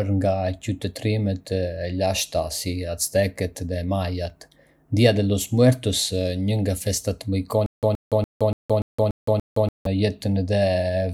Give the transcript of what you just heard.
nga qytetërimet e lashta si Aztekët dhe Majat. Día de los Muertos, një nga festat më ikonike jetën dhe